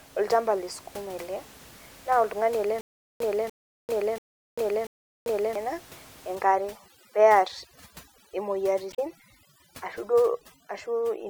olchamba lesukuma ele. Naa oltung'ani ele enyanak enkare. Near imoyiaritin, ashu duo, ashu